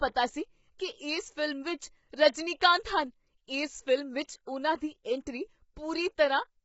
ਪਤਾ ਸੀ ਕੀ ਇਸ ਫ਼ਿਲਮ ਵਿੱਚ ਰਜਨੀਕਾਂਤ ਹਨ। ਇਸ ਫ਼ਿਲਮ ਵਿੱਚ ਉਨ੍ਹਾਂ ਦੀ ਐਂਟਰੀ ਪੂਰੀ ਤਰ੍ਹਾਂ